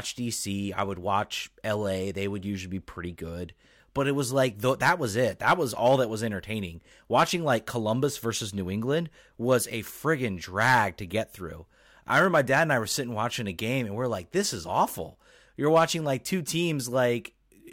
DC, I would watch LA. They would usually be pretty good, but it was like th- that was it. That was all that was entertaining. Watching like Columbus versus New England was a friggin' drag to get through. I remember my dad and I were sitting watching a game, and we we're like, "This is awful." You're watching like two teams like